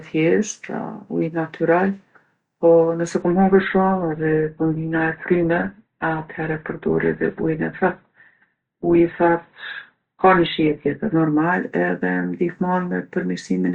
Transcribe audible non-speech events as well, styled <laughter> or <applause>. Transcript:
thjeshtë <hesitation> ujin natyral, po nëse kom hongër shumë edhe po ndihna e fryne, athere e përdori edhe ujin e tharptë. Uji tharptë ka ni shije tjetër, normal, edhe m'ndihmon me përmirsimin